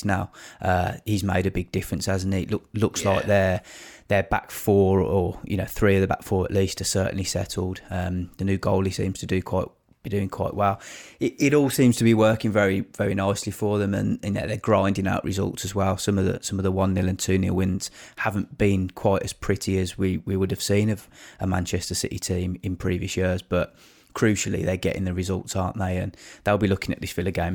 now, uh, he's made a big difference, hasn't he? Look, looks yeah. like they're their back four or you know three of the back four at least are certainly settled. Um, the new goalie seems to do quite be doing quite well. It, it all seems to be working very, very nicely for them, and, and yeah, they're grinding out results as well. Some of the some of the one 0 and two 0 wins haven't been quite as pretty as we we would have seen of a Manchester City team in previous years, but crucially they're getting the results, aren't they? And they'll be looking at this Villa game